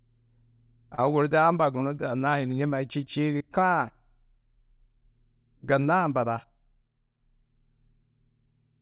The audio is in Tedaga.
aũ guru de amba gunú anna-ã de yunu yi čî čîidi. Ka-ã gunna ambada.